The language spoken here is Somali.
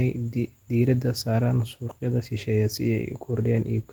ay diiradda saaraan suuqyada shisheeye si ay u kordhiyaan iibka.